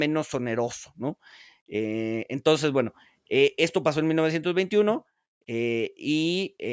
oneroso, ¿no? entonces, bueno, esto pasó en 1921 eh, y eh,